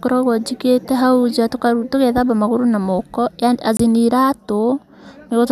ngoragwo njigĩte hau nja tũgethaba magũrũ na moko azin iratũ nĩguo